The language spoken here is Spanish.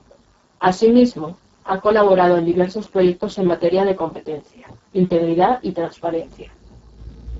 Asimismo, ha colaborado en diversos proyectos en materia de competencia, integridad y transparencia.